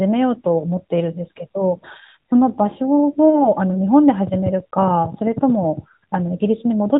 めようと思っているんですけど、その場所をあの日本で始めるか、それともあのイギリスに戻っ